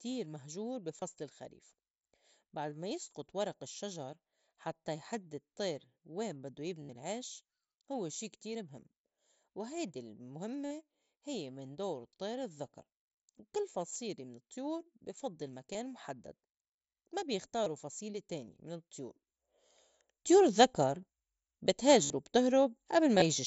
كتير مهجور، بي فصل الخريف بعد ما يسقط ورق الشّجر حتّى يحدّد الطّير وين بدّو يبني العش هوّ شي كتير مهِم وهيدي المُهمّة هيّ من دور الطّير الذّكر وكل فصيلة من الطّيور بي فضّل مكان محدّد ما بيختارو فصيلة تانية من الطيور. طيور الذّكر بتهاجر وبتُهرُب قبل ما يجي